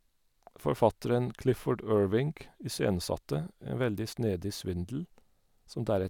Forfatteren Clifford Irving iscenesatte en veldig snedig svindel som